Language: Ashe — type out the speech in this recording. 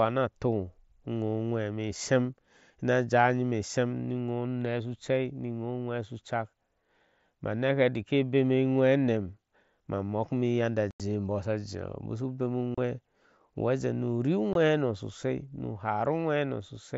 na atoŋo ugo ugweme ishem ina jawi nyime ishem iŋo unee shu dei ni ŋ o uŋwe sho ouk ma neke dei bena eŋwe inom, ubaku shu bemo uŋwe uwejen nu rii ujwe hano sho sha nu ha raá ujwɛ nano shosha